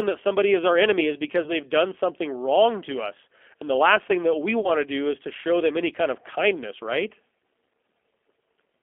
that somebody is our enemy is because they've done something wrong to us. And the last thing that we want to do is to show them any kind of kindness, right?